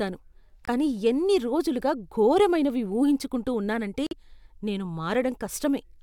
కానీ ఎన్ని రోజులుగా ఘోరమైనవి ఊహించుకుంటూ ఉన్నానంటే నేను మారడం కష్టమే.